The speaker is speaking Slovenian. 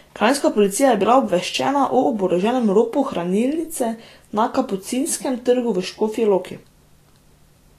Kranjska policija je bila obveščena o oboroženem ropu hranilnice na Kapucinskem trgu v Škofji Loki.